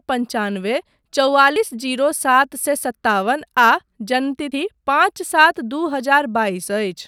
पञ्चानबे चौआलिस जीरो सात सए सत्तावन आ जन्मतिथि पाँच सात दू हजार बाइस अछि।